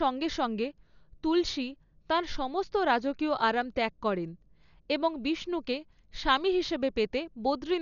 সঙ্গে সঙ্গে তুলসী তাঁর সমস্ত রাজকীয় আরাম ত্যাগ করেন এবং বিষ্ণুকে স্বামী হিসেবে পেতে বদ্রীনাথ